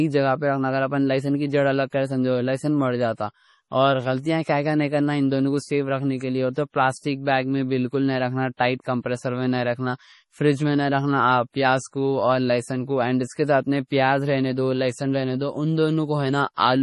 جگہ پر رکھنا اگر آپ نے لیسن کی جڑ الگ کریں سنجھو لیسن مُڑ جاتا اور غلطیاں کیکا نہیں کرنا ان دونوں کو سیف رکھنے کے لیے پلاسٹک بیگ میں بالکل نہیں رکھنا ٹائٹ کمپریسر میں نہیں رکھنا پیاز اور لیسن کو آلو کے ساتھ نہیں رکھنا اس کے ساتھ پیاز رہنے